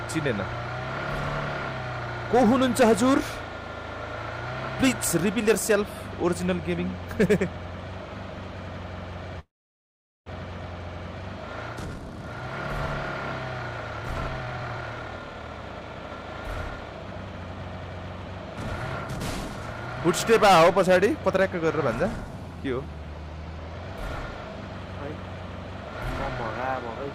चिनेन को हुनुहुन्छ हजुर please reveal yourself original gaming फुटस्टेपा हो पछाडि पत्राक्क गरेर भन्छ के हो